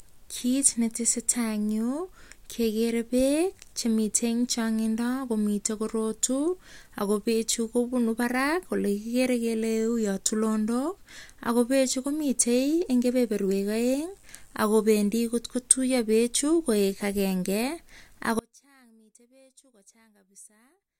Kit ne tesetai en yu kekere beek che miten en chong'indo komiten korotu ago beechu kobunu barak ole kigeere kel u tulonok. Ago beechu komiten en kebeberwek aeng ago bendi kotkotuiyo beechu koek agenge ago chang miten beechu kochang kabisa